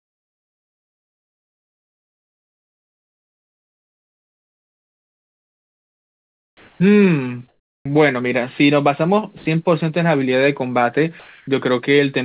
Hmm, Bueno, mira, si nos basamos 100% en la habilidad de combate, yo creo que el